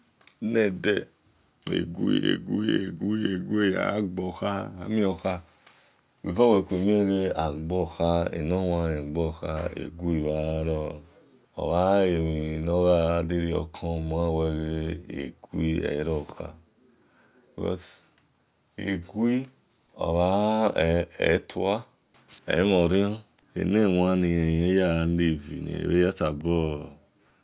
nede before eniwan guagbokha egui must aro awe elamhen nomhen wan se because egui etua emhonrion enewan oyagha mue